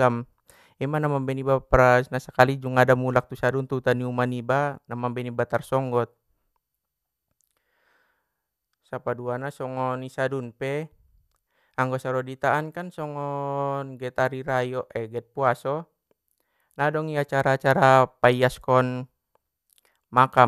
ragam ima na mambaen iba nasakali jungada mulak tu huta ni umak niba mambaen iba tar songgot. Sapadua na songon i sadun pe, anggo saro i ita an songon get ari rayo get puaso ngadong i acara acara paiaskon makam